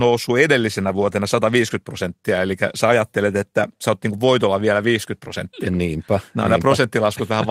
noussut edellisenä vuotena 150 prosenttia, eli sä ajattelet, että sä oot niinku voitolla vielä 50 prosenttia. Niinpä. Nämä, niinpä. nämä prosenttilaskut vähän